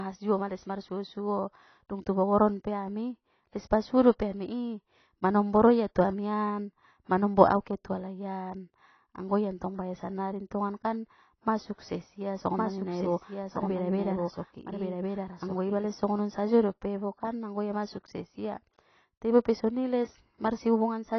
mahas juo ma les marsuo-suo dung tu bogoron pe ami les pasuo dope ami i manombo ro ia tu amian manombo au ke tu alaian anggo ia ntong baya sannari ntongan kan ma sukses ia songon na ninna i bo marbeda-beda rasoki i anggo iba les songonon sajo dope bo kan anggo ia mang sukses ia te bope soni les marsi hubungan sajo